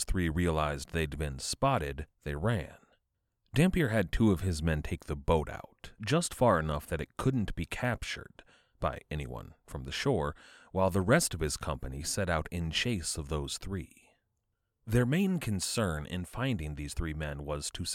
three realized they'd been spotted, they ran. Dampier had two of his men take the boat out, just far enough that it couldn't be captured by anyone from the shore, while the rest of his company set out in chase of those three. Their main concern in finding these three men was to